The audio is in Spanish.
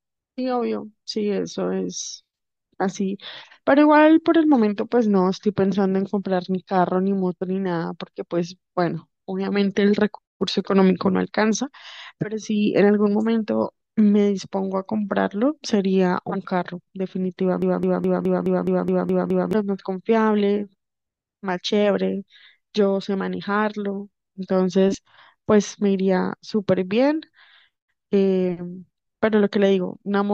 Sí, obvio, sí, eso es así. Pero igual por el momento pues no estoy pensando en comprar ni carro, ni moto, ni nada, porque pues bueno, obviamente el recurso económico no alcanza, pero si en algún momento me dispongo a comprarlo, sería un carro, definitivamente. es más confiable, más chévere, yo sé manejarlo, entonces pues me iría súper bien. Eh, pero lo que le digo, una